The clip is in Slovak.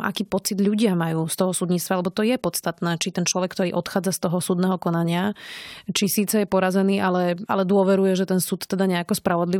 aký pocit ľudia majú z toho súdnictva, lebo to je podstatné, či ten človek, ktorý odchádza z toho súdneho konania, či síce je porazený, ale, ale dôveruje, že ten súd teda nejako spravodlivo